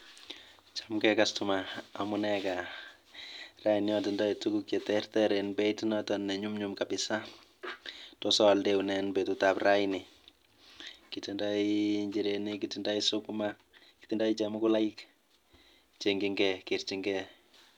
Ngele ii oldoindet. Tos igatitei ono olindet?